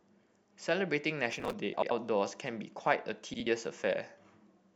celebrating National Day outdoors can be quite a tedious affair